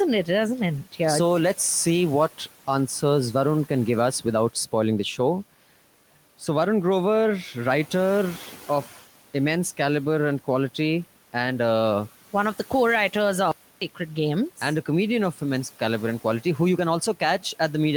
it doesn't Yeah. So let's see what answers Varun can give us without spoiling the show. So Varun Grover, writer of immense caliber and quality, and uh, one of the co-writers of Sacred Games, and a comedian of immense caliber and quality, who you can also catch at the Media